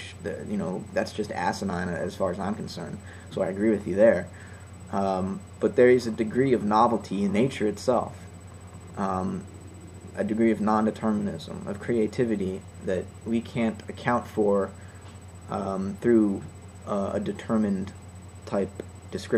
which the, you know that's just asinine as far as I'm concerned. So I agree with you there. Um, but there is a degree of novelty in nature itself, um, a degree of non-determinism, of creativity that we can't account for um, through uh, a determined type